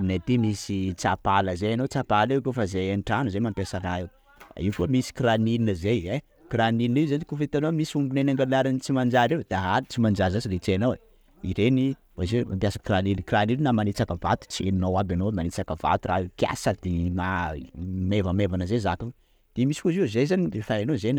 aminay aty misy tsapala zay hainao tsapala io kôfa zay antrano zay mampiasa raha io, io misy kiranile zay ein! _x000D_ Kranile io zany kôfa itanao misy ombinay nangalarin'ny tsy manjary reo, dahalo tsy manjary zany sôde tsy hainao e! _x000D_ Ireny mampiasa kiranike kiranile na manitsaka vato tsy henonao aby anao nanitsaka vato raha io, kiasy de mai- maivamaivana zay zaka io; de misy koa izy io, zay zany, efa hainao zahay